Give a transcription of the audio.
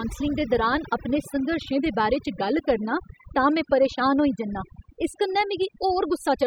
Counselling दे दुरान अपने संघर्शें दे बारे च गल्ल करनां तां में परेशान होई जन्नां। इस कन्नै मिगी होर गुस्सा